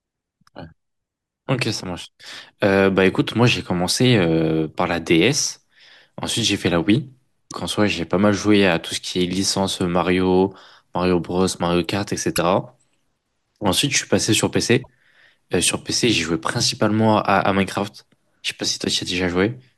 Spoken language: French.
ouais. Ok, ça marche. Euh, bah écoute, moi j'ai commencé euh, par la DS, ensuite j'ai fait la Wii. Donc en soi, j'ai pas mal joué à tout ce qui est licence euh, Mario, Mario Bros, Mario Kart, etc. Ensuite, je suis passé sur PC. Euh, sur PC, j'ai joué principalement à, à Minecraft. Je sais pas si toi tu as déjà joué